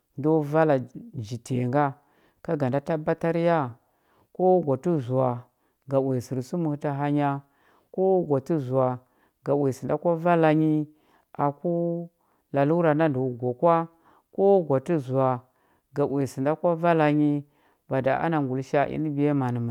ndo vala nji tanyi nga ka ga nda tabbatar ya kowa gwa tə zoa ga uya sər hətə hanyi kowa gwa tə zoa ga uya sə nda kwa vala nyi aku lalura nda ndəo gwa kwa kowa gwa tə oa ga uya sə nda kwa vala nyi bada ana ngulusha a inə biyaman